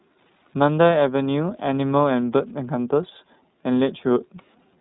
Mandai Avenue Animal and Bird Encounters and Lange Road